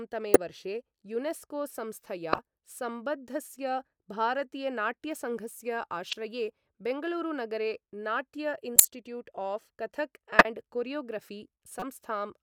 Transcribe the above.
तमे वर्षे, यूनेस्को संस्थया सम्बद्धस्य भारतीयनाट्यसङ्घस्य आश्रये, बेङ्गलूरुनगरे, Natya institute of Kathak and choreography संस्थाम्